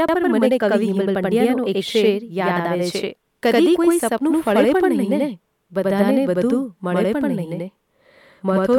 પર મને કવિ હિમલ પંડ્યાનો એક શેર યાદ આવે છે કદી કોઈ સપનું ફળે પણ નહીં ને બધાને બધું મળે પણ નહીં ને મથો